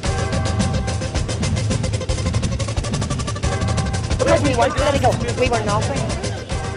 because we weren't political, we were nothing.